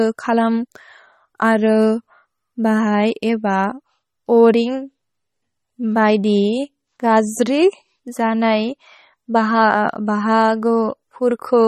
कलम् अरो बहै एब। स्êर् न्इ नोल् कू फहम् न् थकै देनि जगै न् कू बोन्दो कलम् बल्प्सिम्